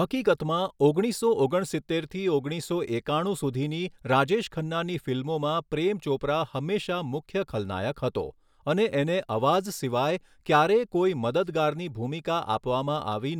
હકીકતમાં, ઓગણીસો ઓગણ સિત્તેરથી ઓગણીસો એકાણું સુધીની રાજેશ ખન્નાની ફિલ્મોમાં પ્રેમ ચોપરા હંમેશાં મુખ્ય ખલનાયક હતો અને એને અવાઝ સિવાય ક્યારેય કોઈ મદદગારની ભૂમિકા આપવામાં આવી